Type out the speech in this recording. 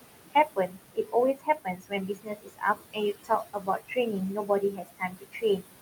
happens it always happens when business is up and you talk about training nobody has time to train